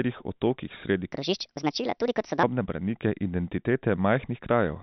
otokih sredi krožišč, označila tudi kot sodobne branike identitete majhnih krajev?